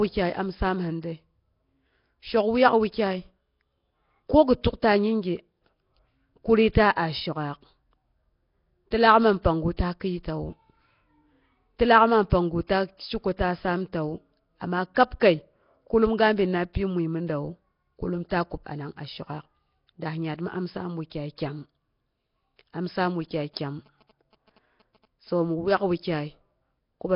wukyai am saamsɨn dəi, shok, wuyak wukyau, ko gi tukta yinge kurii ta a shok'aak ti laak man pangu ta kiitawu. ti laak man pangu ta she ko ta saam tawu amma kab kəi, kullum ga bina pyi mui mi dawu, kullum ta kub anang a shok'aak. Daah nyaat mi am saam wukyai kyam am saam wukyai kyam sabo mi wuyak wukyai ko